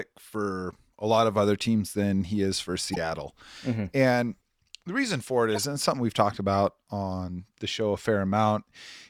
for a lot of other teams than he is for Seattle. Mm-hmm. And the reason for it is, and something we've talked about on the show a fair amount,